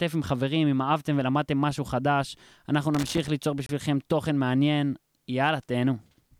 עם חברים אם אהבתם ולמדתם משהו חדש. אנחנו נמשיך ליצור בשבילכם תוכן מעניין. יאללה, תהנו.